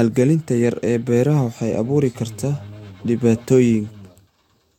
Maalgelinta yar ee beeraha waxay abuuri kartaa dhibaatooyin.